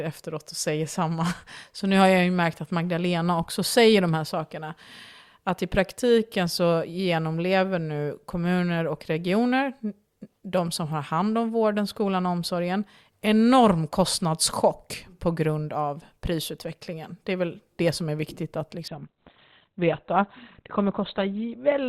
efteråt och säger samma. Så nu har jag ju märkt att Magdalena också säger de här sakerna. Att i praktiken så genomlever nu kommuner och regioner, de som har hand om vården, skolan och omsorgen, enorm kostnadschock på grund av prisutvecklingen. Det är väl det som är viktigt att liksom veta. Det kommer kosta väldigt